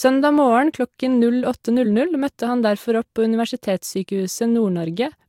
Søndag morgen klokken 08:00 møtte han derfor opp på Universitetssykehuset Nord-Norge